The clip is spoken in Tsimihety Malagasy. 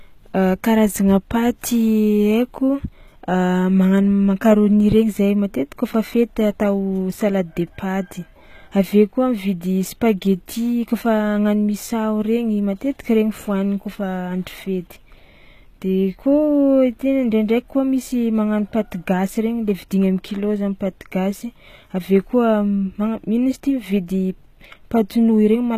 A karazagna paty haiko: magnano macaroni regny zay matetiky kaofa fety atao salade de paty, avy eo koa mividy spaghetti kaofa hagnano misao regny matetiky regny fohanina kaofa andro fety de eo koa ity na ndraindraiky koa misy magnano paty gasy regny le vidiagna am'kilao zany paty gasy, avy eo koa mana- ino izy ty mividy paty nouille regny